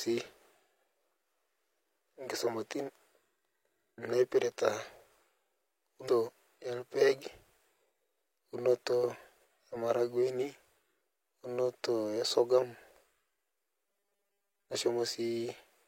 sii enkisumatin naipirta eunoto orpaek eunoto e maragwenu, eunoto e sogum ashomo si